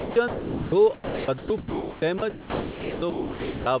નેમચંદ બુઢ્ઢો કદરૂપો તેમજ મનોવૃત્તિ ધરાવતો